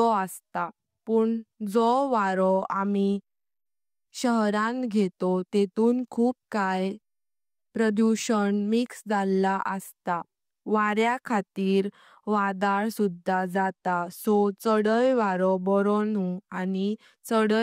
आसता पुन जो वरण आमी शहरां घेतोव तेतून खूप काय प्रदूषण मिक्स जळला आसता। वार्या खातीर वादळ सुधा जातां सो चडाई वारो बारो न्हूं आनी चडाई